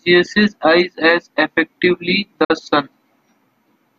Zeus's eye as effectively the sun.